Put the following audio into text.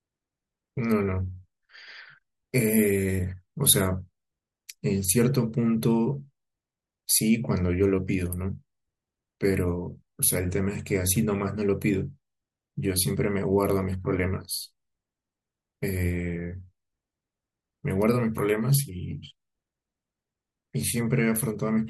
no, no. Eh, o sea, En cierto punto, sí, cuando yo lo pido, ¿no? Pero, o sea, el tema es que así nomás no lo pido. Yo siempre me guardo mis problemas. Eh, me guardo mis problemas y, y siempre he afrontado mis